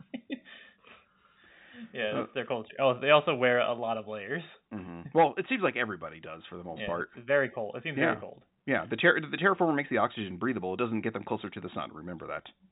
yeah, uh, that's their culture. Oh, they also wear a lot of layers. Mm-hmm. Well, it seems like everybody does for the most yeah, part. very cold. It seems yeah. very cold. Yeah, the ter- the terraformer makes the oxygen breathable. It doesn't get them closer to the sun. Remember that.